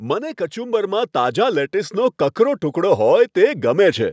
મને કચુંબરમાં તાજા લેટીસનો કકરો ટુકડો હોય તે ગમે છે.